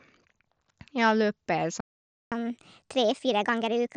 Jeg løper sånn tre fire ganger i uka.